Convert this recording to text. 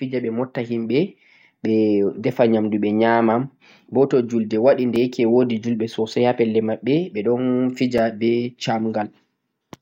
fija, ɓe motta himɓe ɓe defa ƴamdu ɓe ƴama bo to julde waɗi deyake wodi julde sosai ha pelle maɓɓe ɓe ɗon fija be camgal